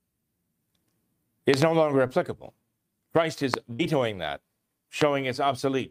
is no longer applicable. Christ is vetoing that, showing it's obsolete,